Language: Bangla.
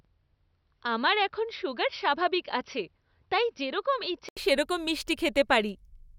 আমার এখন সুগার স্বাভাবিক আছে, তাই যেরকম ইচ্ছে সেরকম মিষ্টি খেতে পারি।